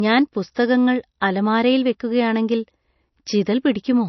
ഞാൻ പുസ്തകങ്ങൾ അലമാരയിൽ വെക്കുകയാണെങ്കിൽ ചിതൽ പിടിക്കുമോ?